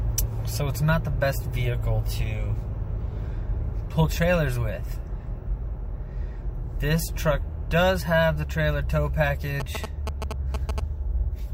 so it's not the best vehicle to pull trailers with. This truck does have the trailer tow package.